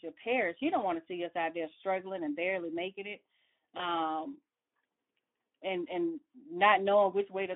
should perish. He don't want to see us out there struggling and barely making it. Um, and and not knowing which way to